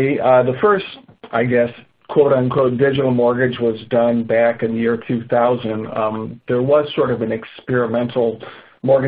the first I guess, quote-unquote, digital mortgage was done back in the year 2000, um, there was sort of an experimental mortgage